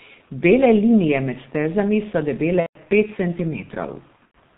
Bele linije med stezami so debele pet centimetrov.